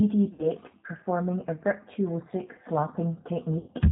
Didi Beck performing a virtuosic slapping technique.